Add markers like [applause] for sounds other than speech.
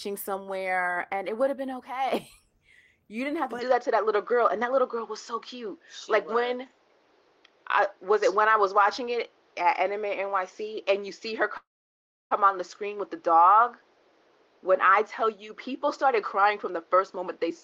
somewhere and it would have been okay [laughs] you didn't have to but, do that to that little girl and that little girl was so cute like was. when I, was it when I was watching it? at Anime NYC and you see her come on the screen with the dog, when I tell you people started crying from the first moment they saw Nina